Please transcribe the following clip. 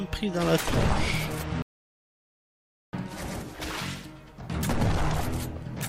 pris dans la tranche.